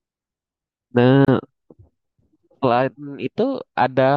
Nah, selain itu ada